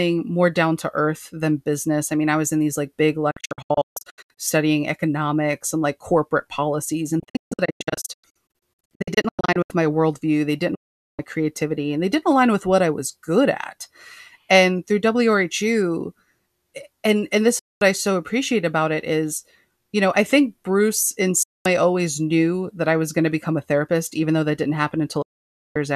more down to earth than business. I mean, I was in these like big lecture halls studying economics and like corporate policies and things that I just they didn't align with my worldview, they didn't creativity, and they didn't align with what I was good at. And through WRHU, and and this I so appreciate about it is you know, I think Bruce in some way always knew that I was going to become a therapist, even though that didn't happen until years